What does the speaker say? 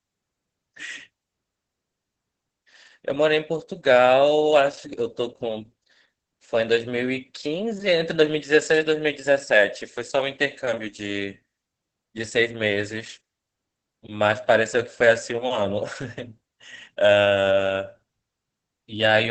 Eu morei em Portugal, acho que eu tô com. Foi em 2015, entre 2016 e 2017. Foi só um intercâmbio de, de seis meses, mas pareceu que foi assim um ano. E aí